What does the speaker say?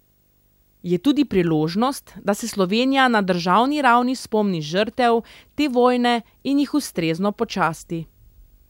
Je tudi priložnost, da se Slovenija na državni ravni spomni žrtev te vojne in jih ustrezno počasti.